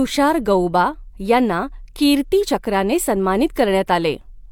तुषार गऊबा यांना कीर्तीचक्राने सन्मानित करण्यात आले.